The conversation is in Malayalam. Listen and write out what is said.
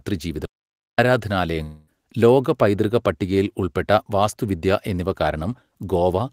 രാത്രി ജീവിതം, ആരാധനാലയങ്ങൾ, ലോക പൈതൃക പട്ടികയിൽ ഉൾപ്പെട്ട വാസ്തുവിദ്യ എന്നിവ കാരണം ഗോവ